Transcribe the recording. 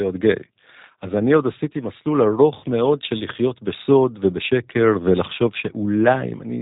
להיות גיי. אז אני עוד עשיתי מסלול ארוך מאוד של לחיות בסוד ובשקר ולחשוב שאולי אם אני